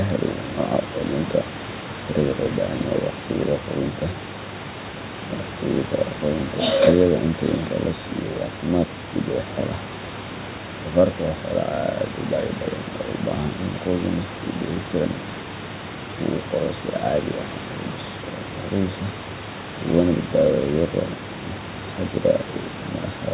xiriira nooca quudinta, tirada loo baahan yahay, wakhtiyada quudinta, tayada cuntooyinka la siiyo, iyo caafimaadka guud ee xoolaha. Doofaarka waa xoolo aad u baahi badan oo u baahan quudin isku dheellitiran si uu u koro si caadi ah, u dhiso murqihiisa, ugana badbaado cudurro. Waxaa jira marxalado